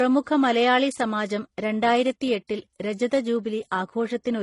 പ്രമുഖ മലയാളി സമാജം രണ്ടായിരത്തിയെട്ടിൽ രജതജൂബിലി ആഘോഷത്തിനൊരുങ്ങുന്നു